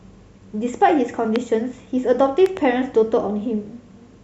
despite his conditions his adoptive parents doted on him